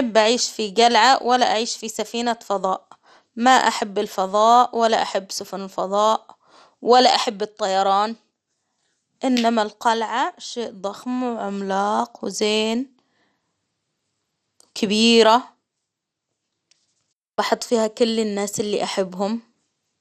أعيش في جلعة ولا أعيش في سفينة فظاء، ما أحب الفظاء ولا أحب سفن فظاء، ولا أحب الطيران، إنما القلعة شيء ضخم وعملاق وزين، كبيرة، وأحط فيها كل الناس اللي احبهم